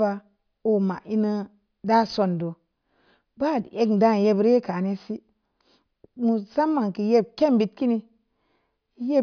ba oma lnu da son do’ ba əg da a'a’ biri kane’ si mu sanma k'e'a ke'm bit kini yeb